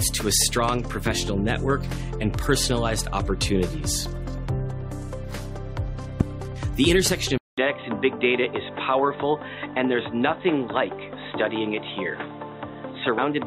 to a strong professional network and personalized opportunities. The intersection of genetics and big data is powerful, and there's nothing like studying it here. Surrounded